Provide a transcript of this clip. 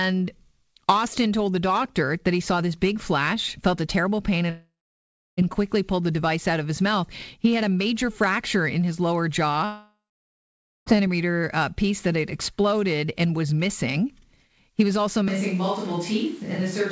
And Austin told the doctor that he saw this big flash, felt a terrible pain in and quickly pulled the device out of his mouth. He had a major fracture in his lower jaw, centimeter uh, piece that had exploded and was missing. He was also missing multiple teeth, and the surgeons had